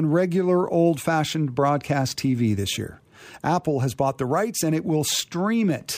regular old fashioned broadcast TV this year. Apple has bought the rights and it will stream it